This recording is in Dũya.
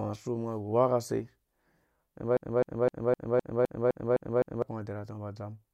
asumum, unga awua akasei ĩba aka kũ adarhinga atɔ̃ɔ̃ aba azam,